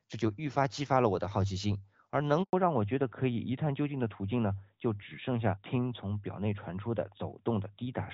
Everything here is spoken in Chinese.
这就愈发激发了我的好奇心。而能够让我觉得可以一探究竟的途径呢，就只剩下听从表内传出的走动的滴答